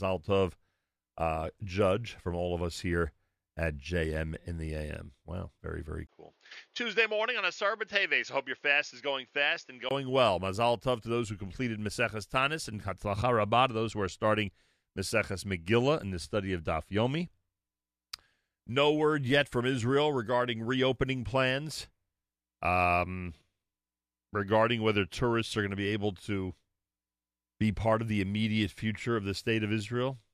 Tov, uh, Judge, from all of us here at JM in the AM. Wow, very, very cool. Tuesday morning on Asar B'Teves. Hope your fast is going fast and going well. Mazal Tov to those who completed Meseches Taanis and Hatzlacha Rabbah to those who are starting Meseches Megillah and the study of Daf Yomi. No word yet from Israel regarding reopening plans, um, regarding whether tourists are going to be able to be part of the immediate future of the state of Israel.